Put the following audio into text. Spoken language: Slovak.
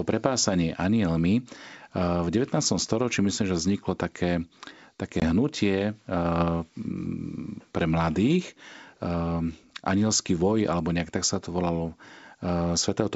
prepásanie anielmi, e, v 19. storočí myslím, že vzniklo také také hnutie eh, mm, pre mladých, eh, anielský voj, alebo nejak tak sa to volalo, eh, svätého